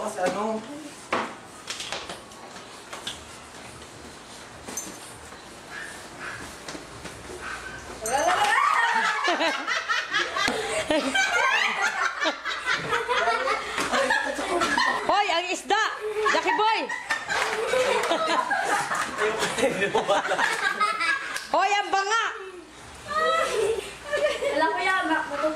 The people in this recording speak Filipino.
kasi ano. Hoy, ang isda! Lucky boy! Hoy, ang banga! Wala ko yan, matutulad